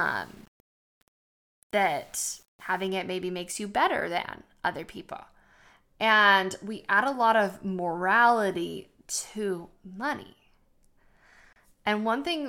um, that having it maybe makes you better than other people. And we add a lot of morality to money. And one thing